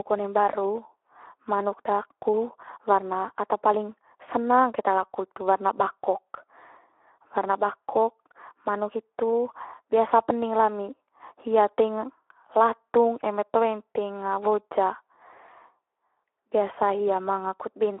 one mbaru, manuk daku warna ata paling senang keta laku tu warna bakok, warna bakok manuk hitu biasa pening lami. Hia teing latung eme toe teing woja. Biasa hia eme manga kut benta